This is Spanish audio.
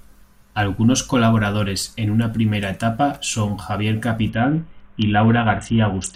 Algunos colaboradores en una primera etapa son Javier Capitán y Laura García Agustín.